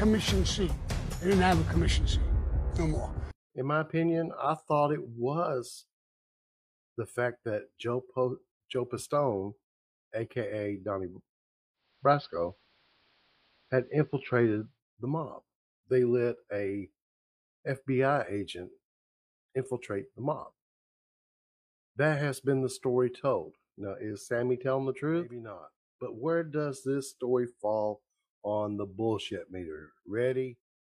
commission seat. They didn't have a commission seat no more. In my opinion, I thought it was the fact that Joe po- Joe Pistone, aka Donnie Brasco, had infiltrated the mob. They let a FBI agent infiltrate the mob. That has been the story told. Now, is Sammy telling the truth? Maybe not. But where does this story fall on the bullshit meter. Ready?